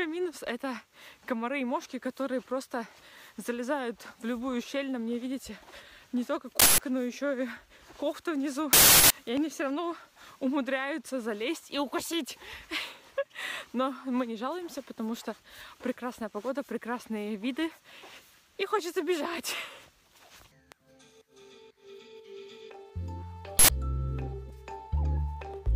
минус — это комары и мошки, которые просто залезают в любую щель на мне, видите? Не только куртка, но еще и кофта внизу. И они все равно умудряются залезть и укусить. Но мы не жалуемся, потому что прекрасная погода, прекрасные виды. И хочется бежать.